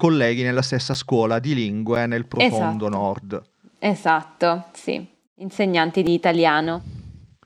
colleghi nella stessa scuola di lingue nel profondo esatto. nord. Esatto, sì insegnanti di italiano.